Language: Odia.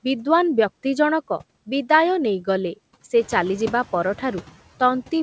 ବିଦ୍ଵାନ୍ ବ୍ୟକ୍ତି ଜଣକ ବିଦାୟ ନେଇଗଲେ, ସେ ଚାଲିଯିବା ପରଠାରୁ, ତନ୍ତୀପୁଅ